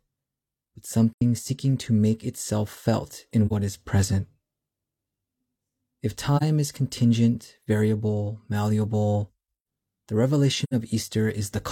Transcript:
but something seeking to make itself felt in what is present. If time is contingent, variable, malleable, the revelation of Easter is the